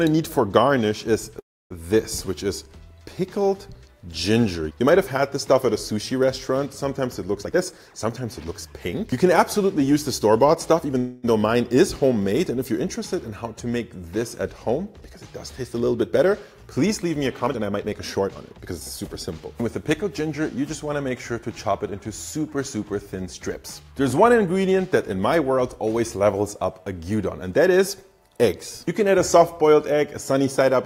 need for garnish is this, which is pickled ginger. You might have had this stuff at a sushi restaurant. Sometimes it looks like this, sometimes it looks pink. You can absolutely use the store-bought stuff, even though mine is homemade. And if you're interested in how to make this at home, because it does taste a little bit better, please leave me a comment and I might make a short on it because it's super simple. With the pickled ginger, you just wanna make sure to chop it into super, super thin strips. There's one ingredient that in my world always levels up a gyudon, and that is eggs. You can add a soft-boiled egg, a sunny-side-up